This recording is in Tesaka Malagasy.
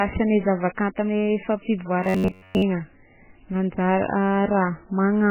asan'ny zavakanto amy fampivoarana ny tegna, ny anjara raha: